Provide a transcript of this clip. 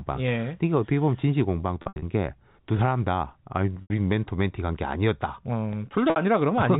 공방. 예. 이게 어떻게 보면 진실 공방도 아닌 게 두 사람 다 아니 우리 멘토 멘티 관계 아니었다. 어, 둘다 아니라 그러면 아닌